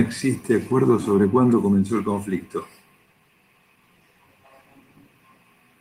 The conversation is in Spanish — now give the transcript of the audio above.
existe acuerdo sobre cuando comenzó el Conflicto.